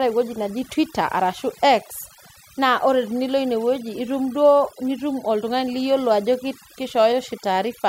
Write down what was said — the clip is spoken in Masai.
kulie naaijo tweeter arashu X naa ore tenilo ine wueji nitum oltung'ani liyiolo ajo kishooyo oshi taarifa